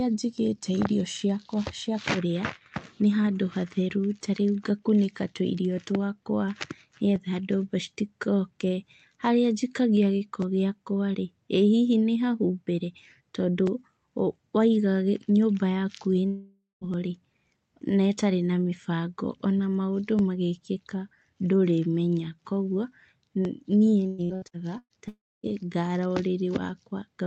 njigĩte irio ciakwa cia kũrĩa nĩ handũ hatheru, tarĩu ngakunĩka tũirio twakwa nĩgetha ndomba citikoke. Harĩa njikagia gĩko gĩakwa-rĩ, ĩ hihi nĩ hahumbĩre? tondũ waiga nyũmba yaku ĩna gĩko-rĩ na ĩtarĩ na mĩbango ona maũndũ magĩkĩka ndũrĩmenya, kuoguo niĩ nĩhotaga ta rĩngĩ ngara ũrĩrĩ wakwa